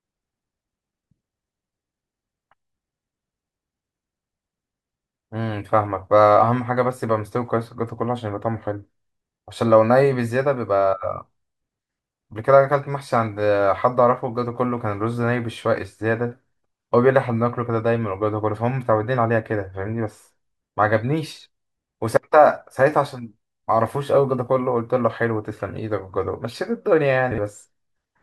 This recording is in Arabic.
امم فاهمك فاهم حاجه بس يبقى مستوي كويس الجو ده كله عشان يبقى طعمه حلو عشان لو ني بزياده بيبقى قبل كده أكلت محشي عند حد أعرفه وجاته كله كان الرز نايم بالشوائق الزيادة هو بيقول لي إحنا بناكله كده دايما وجاته كله فهم متعودين عليها كده فاهمني بس ما عجبنيش وساعتها ساعتها عشان ما أعرفوش أوي جاته كله قلت له حلو تسلم إيدك وجاته مشيت الدنيا يعني بس